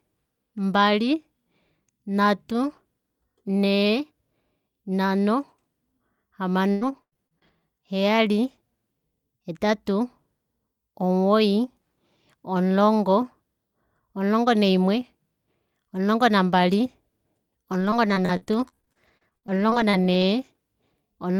mbali nhatu nhee nhano hamano heyali hetatu omugoyi omulongo omulongo naimwe omulongo nambali omulongo nanhatu omulongo nanhee